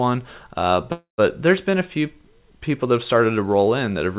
uh, but there's been a few people that have started to roll in that have